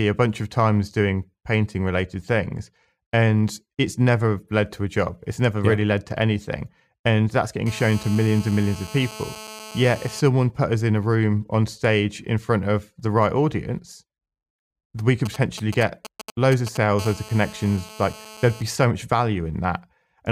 a bunch of times doing painting related things, and it's never led to a job. It's never yeah. really led to anything. And that's getting shown to millions and millions of people. Yet, if someone put us in a room on stage in front of the right audience, we could potentially get loads of sales, loads of connections. Like, there'd be so much value in that. And